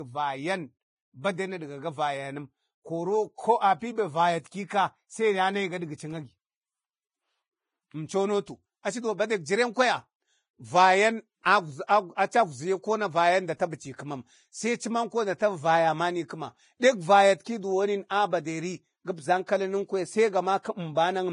vayan, baden nəɗgaga vayanəm, koro apie vayatki ka sai yanayi gagəchinagi, zmcho nəto, achiduwon badek jiren kwaya vayan achi agwze yakona vayan dətadichi i ƙaman, aɗi vayatki duwonin a baderi gabzan kala nəmkwaya sai makadi banəŋ